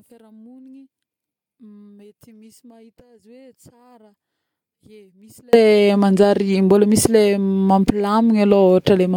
fiarahamonigny mety misy mahita azy hoe tsara ie misy le manjary, mbôla misy le mampilamigny alôha ôhatra